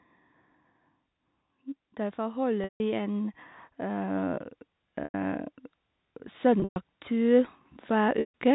Derfor holder vi en søndagstur hver uke.